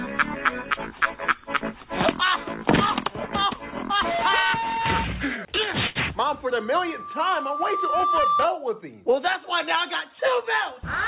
mom for the millionth time. I'm way too old for a belt whipping. Well, that's why now I got two belts. Ah!